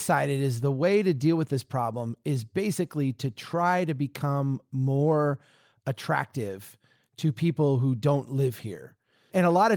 decided is the way to deal with this problem is basically to try to become more attractive to people who don't live here. And a lot of